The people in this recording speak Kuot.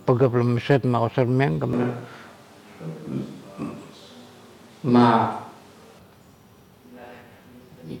pagap la maset magosarmeng ga "man, man" ma